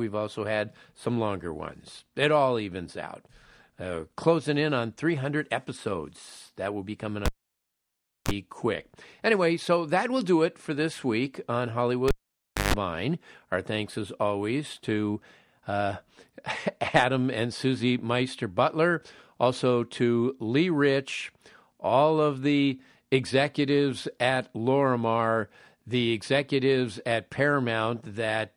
we've also had some longer ones. It all evens out. Uh, closing in on 300 episodes. That will be coming pretty quick. Anyway, so that will do it for this week on Hollywood Levine. Our thanks, as always, to uh, Adam and Susie Meister Butler, also to Lee Rich, all of the executives at Lorimar the executives at Paramount that